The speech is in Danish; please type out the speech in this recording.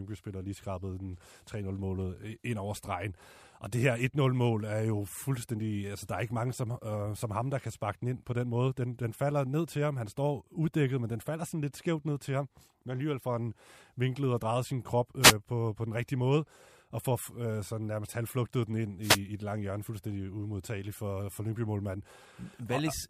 Lyngby-spiller lige skrabede den 3-0-målet øh, ind over stregen. Og det her 1-0-mål er jo fuldstændig... Altså, der er ikke mange som, øh, som ham, der kan sparke den ind på den måde. Den, den falder ned til ham. Han står uddækket, men den falder sådan lidt skævt ned til ham. Men alligevel får han vinklet og drejet sin krop øh, på, på den rigtige måde og får øh, sådan nærmest halvflugtet den ind i, i et langt hjørne, fuldstændig umodtageligt for, for Lyngby-målmanden. Wallis,